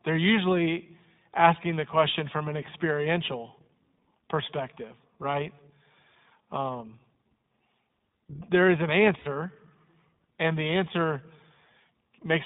They're usually asking the question from an experiential perspective, right? Um, there is an answer, and the answer makes